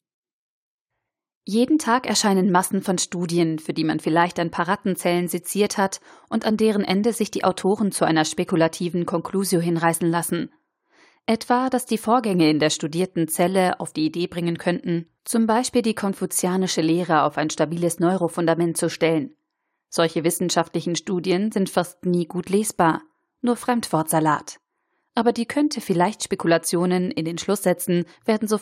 Jeden Tag erscheinen Massen von Studien, für die man vielleicht ein paar Rattenzellen seziert hat und an deren Ende sich die Autoren zu einer spekulativen Konklusio hinreißen lassen. Etwa, dass die Vorgänge in der studierten Zelle auf die Idee bringen könnten, zum Beispiel die konfuzianische Lehre auf ein stabiles Neurofundament zu stellen. Solche wissenschaftlichen Studien sind fast nie gut lesbar, nur Fremdwortsalat. Aber die könnte vielleicht Spekulationen in den Schluss setzen, werden